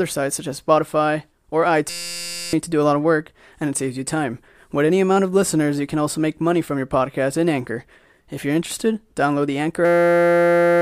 sites such as Spotify or iTunes, need to do a lot of work and it saves you time. With any amount of listeners, you can also make money from your podcast in Anchor. If you're interested, download the Anchor